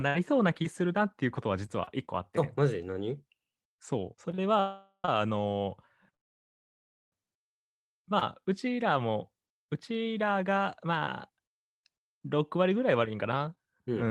なりそうな気するなっていうことは、実は1個あって。あ、マジ何そう。それは、あのー、まあ、うちらも、うちらが、まあ、6割ぐらい悪いんかな。うん、う